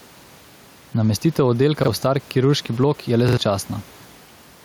Namestitev oddelka v star kirurški blok je le začasna.